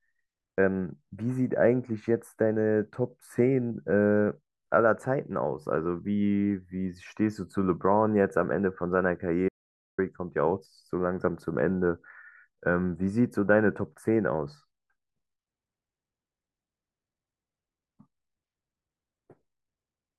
ähm, wie sieht eigentlich jetzt deine Top 10 äh, aller Zeiten aus? Also wie, wie stehst du zu LeBron jetzt am Ende von seiner Karriere? Curry kommt ja auch so langsam zum Ende. Ähm, wie sieht so deine Top zehn aus?